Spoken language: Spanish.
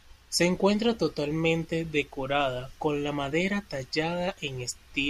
Se encuentra totalmente decorada con madera tallada en estilo